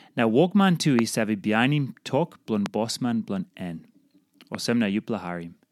Now walkman tui savi bianim tok blon man blon en. O semna yupla harim.